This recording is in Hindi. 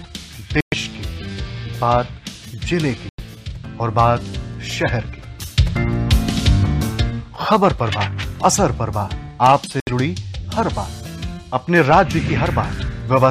देश की बात जिले की और बात शहर की खबर पर बात असर पर बात आपसे जुड़ी हर बात अपने राज्य की हर बात